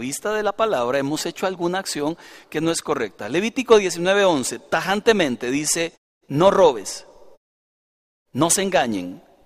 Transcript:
vista de la palabra, hemos hecho alguna acción que no es correcta. Levítico 19:11 tajantemente dice, no robes, no se engañen,